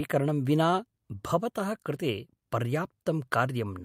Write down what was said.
विना भवतः कृते पर्याप्तं कार्यं